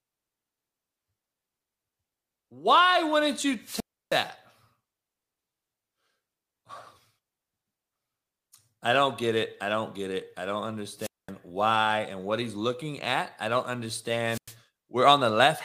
Why wouldn't you I don't get it. I don't get it. I don't understand why and what he's looking at. I don't understand. We're on the left